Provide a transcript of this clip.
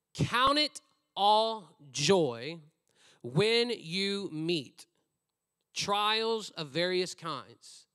Count it all joy when you meet trials of various kinds.